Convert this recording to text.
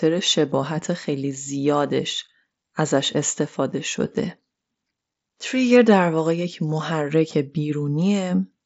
شباهت خیلی زیادش ازش استفاده شده. تریگر در واقع یک محرک بیرونیه